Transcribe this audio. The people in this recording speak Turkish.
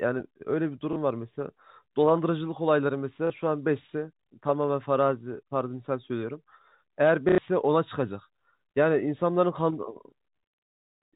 yani öyle bir durum var mesela. Dolandırıcılık olayları mesela şu an 5'se tamamen farazi, farz misal söylüyorum. Eğer 5'se ona çıkacak. Yani insanların kan-